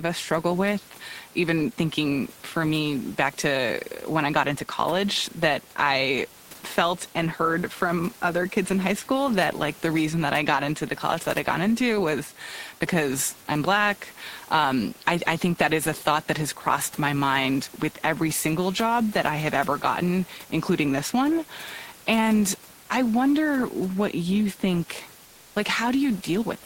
of us struggle with. Even thinking for me back to uh, when I got into college, that I felt and heard from other kids in high school that like the reason that I got into the college that I got into was because I'm black. Um, I, I think that is a thought that has crossed my mind with every single job that I have ever gotten, including this one. And I wonder what you think. Like, how do you deal with